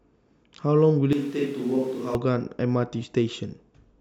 How Long Will IT Take to Walk to Hougang M R T Station